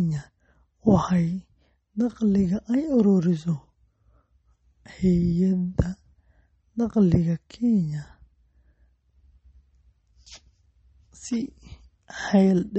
waxay dakhliga ay ururiso Hay’adda Dakhliga Kenya ee si xeel